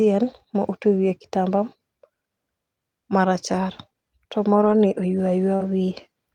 achiel mo otwe wiye kitamba marachar to moro ni oyuo ayuoya wiye,